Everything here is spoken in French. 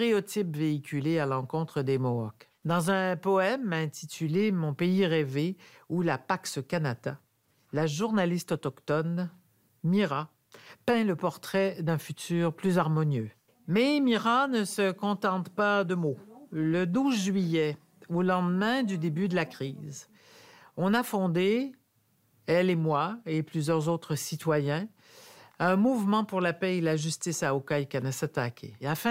stéréotypes véhiculés à l'encontre des Mohawks. Dans un poème intitulé Mon pays rêvé ou la Pax Canada, la journaliste autochtone, Mira, peint le portrait d'un futur plus harmonieux. Mais Mira ne se contente pas de mots. Le 12 juillet, au lendemain du début de la crise, on a fondé, elle et moi et plusieurs autres citoyens, un mouvement pour la paix et la justice à Okai Et afin